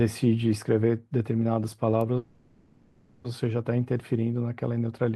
decide escrever determinadas palavras, você já está interferindo naquela neutralidade